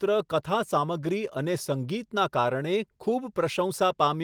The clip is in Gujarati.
કથા સામગ્રી અને સંગીતના કારણે ખૂબ પ્રશંસા પામ્યું